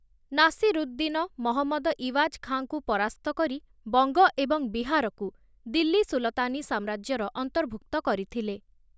ନାସିରୁଦ୍ଦିନ, ମହମ୍ମଦ ଇୱାଜ୍ ଖାଁ ଙ୍କୁ ପରାସ୍ତ କରି, ବଂଗ ଏବଂ ବିହାରକୁ, ଦିଲ୍ଲୀ ସୁଲତାନୀ ସାମ୍ରାଜ୍ୟର ଅର୍ନ୍ତଭୁକ୍ତ କରିଥିଲେ ।